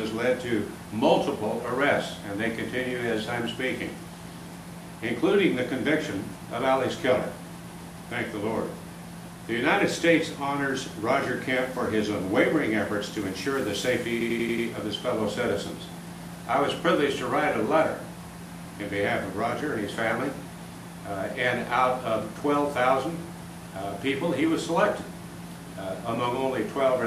has led to multiple arrests and they continue as I'm speaking including the conviction of Alex Keller. Thank the Lord. The United States honors Roger Kemp for his unwavering efforts to ensure the safety of his fellow citizens. I was privileged to write a letter in behalf of Roger and his family, uh, and out of 12,000 uh, people, he was selected uh, among only 12 or